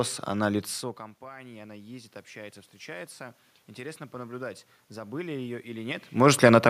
она лицо компании, она ездит, общается, встречается. Интересно понаблюдать, забыли ее или нет, может ли она там